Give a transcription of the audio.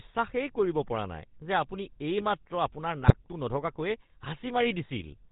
বিশ্বাসেই কৰিব পৰা নাই যে আপুনি এইমাত্ৰ আপোনাৰ নাকটো নঢকাকৈয়ে হাঁচি মাৰি দিছিল।